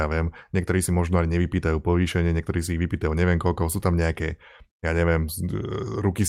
ja viem, niektorí si možno ani nevypýtajú povýšenie, niektorí si ich vypýtajú neviem koľko, sú tam nejaké, ja neviem, e, ruky